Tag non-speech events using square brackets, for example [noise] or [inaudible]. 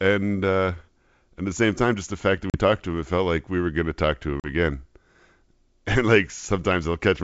and uh, and at the same time, just the fact that talked to him, it felt like we were going to talk to him again. [laughs] And like sometimes I'll catch